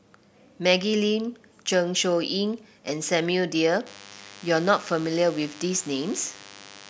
Maggie Lim Zeng Shouyin and Samuel Dyer you are not familiar with these names